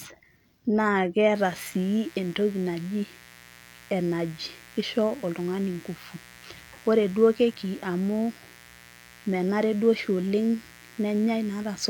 naa keeta sii entoki naji energy, kisho oltungani nkufu. Ore duoo keki amu menare duoo oshi oleng nenyae naata